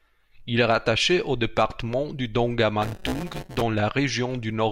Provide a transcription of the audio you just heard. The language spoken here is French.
Il est rattaché au département du Donga-Mantung, dans la région du